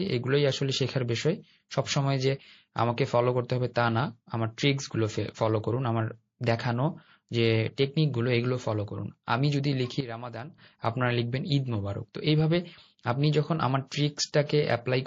এগুলোই আসলে শেখার বিষয় সবসময় যে আমাকে ফলো করতে হবে তা না আমার ট্রিক্সগুলো ফলো করুন আমার দেখানো যে টেকনিকগুলো এগুলো ফলো করুন আমি যদি লিখি রামাদান আপনারা লিখবেন ঈদ মোবারক তো এইভাবে আপনি যখন আমার ট্রিক্সটাকে অ্যাপ্লাই